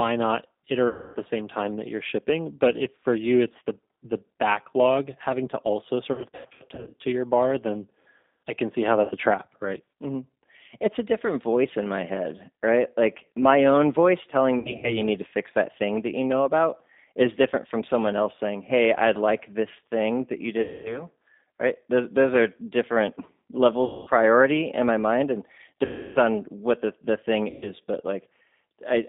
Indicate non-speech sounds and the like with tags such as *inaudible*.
not iterate the same time that you're shipping? But if for you it's the the backlog having to also sort of catch up to the, to your bar, then I can see how that's a trap, right? Mm-hmm. It's a different voice in my head, right? Like my own voice telling me, "Hey, you need to fix that thing that you know about," is different from someone else saying, "Hey, i like this thing that you didn't Right? Those those are different *laughs* levels priority in my mind, and on what the the thing is. But like, I,